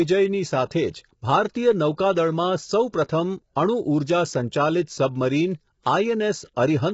વિજયની સાથે જ, ભારતીય નૌકાદળમાં સૌ પ્રથમ, અણુઊર્જા સંચાલિત સબમરીન આઇ એન એસ અરિહંતનો